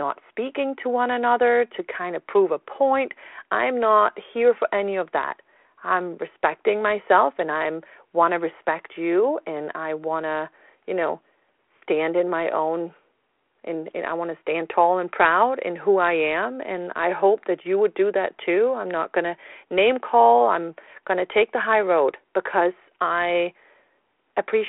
not speaking to one another to kind of prove a point. I'm not here for any of that. I'm respecting myself and I want to respect you and I want to, you know, stand in my own and, and I want to stand tall and proud in who I am and I hope that you would do that too. I'm not going to name call. I'm going to take the high road because I appreciate